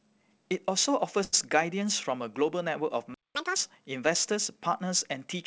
it also offers guidance from a global network of mentors investors partners and